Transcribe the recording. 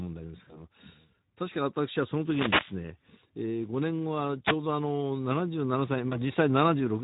思うんでありますけ確か私はその時にですね、えー、5年後はちょうどあの77歳、ま実際76